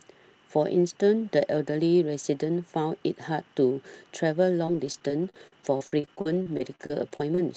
for instance the elderly residents found it hard to travel long distances for frequent medical appointments